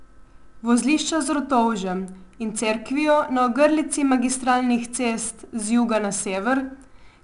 Vozlišča z rotovžem in cerkvijo na ogrlici magistralnih cest z juga na sever,